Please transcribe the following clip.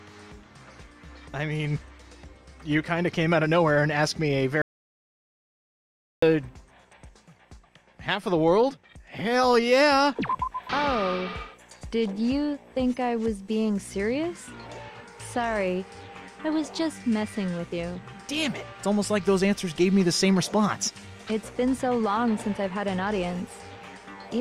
I mean, you kind of came out of nowhere and asked me a very Uh, half of the world? Hell yeah! Oh, did you think I was being serious? Sorry, I was just messing with you. Damn it! It's almost like those answers gave me the same response. It's been so long since I've had an audience.